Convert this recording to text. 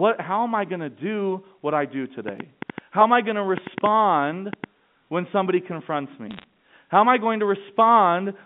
what how am i gonna do what i do today how am i gonna respond when somebody confronts me how am i going to respond